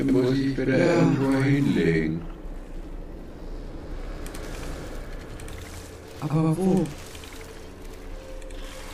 den muss ich wieder ja. irgendwo hinlegen. Aber wo?